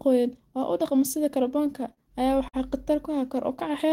qoyan, oo u dhaqma sida kaarboonka, ayaa waxaa khatar ku ah kor u kaca